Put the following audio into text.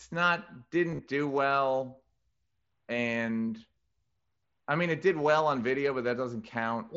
not didn't do well, and I mean, it did well on video, but that doesn't count.